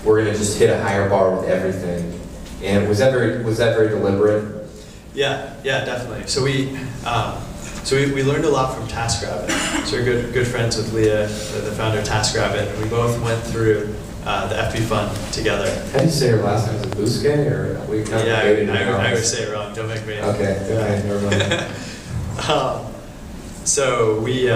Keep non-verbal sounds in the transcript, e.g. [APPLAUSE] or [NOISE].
we're going to just hit a higher bar with everything. And was that very was that very deliberate? Yeah, yeah, definitely. So we. Um, so we, we learned a lot from TaskRabbit. So we're good, good friends with Leah, the, the founder of TaskRabbit, and we both went through uh, the fbFund together. How do you say your last name? Is it Busque? or we kind yeah, of I, I, I, would say it wrong. Don't make me. Okay. Okay. Never mind. [LAUGHS] um, so we